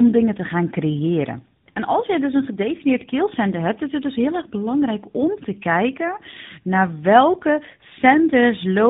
dingen te gaan creëren. En als jij dus een gedefinieerd keelcenter hebt, is het dus heel erg belangrijk om te kijken naar welke centers loopt.